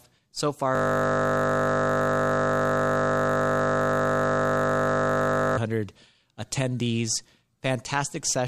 so far hundred attendees fantastic sessions